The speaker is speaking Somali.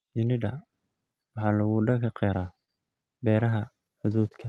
Shinnida waxa lagu dhaqi karaa beeraha hadhuudhka.